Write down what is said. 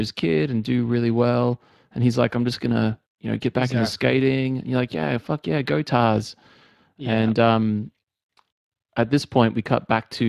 his kid and do really well. And he's like, I'm just gonna, you know, get back exactly. into skating. And you're like, yeah, fuck yeah, go Tas. Yeah. And um, at this point, we cut back